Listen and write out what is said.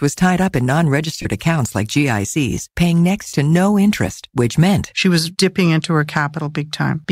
was tied up in non registered accounts like GICs, paying next to no interest, which meant she was dipping into her capital big time